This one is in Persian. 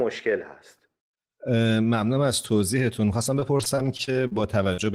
مشکل هست ممنونم از توضیحتون خواستم بپرسم که با توجه به